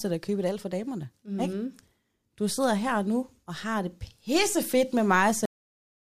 det at købe et alt for damerne? Mm-hmm. Ikke? Mhm. Du sidder her nu og har det pisse fedt med mig, så